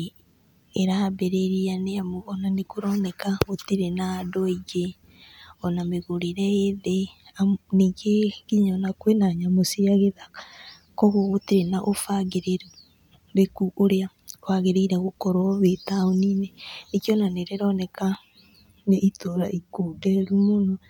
ĩrambĩrĩria nĩ amu, ona nĩ kũroneka gũtirĩ na andũ aingĩ ona mĩgurĩre ĩ thĩ. Ningī nginya ona kwĩna nyamũ cia gĩthaka. Kogũũo gũtirĩ na ũbangĩrĩrĩku ũrĩa wagĩrĩre gũkorwo wĩ taũni-inĩ. Ningĩ ona nĩ rĩroneka nĩ itũũra ikunderu mũno,